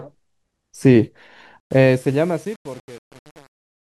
sí, eh, se llama así porque precisamente tal como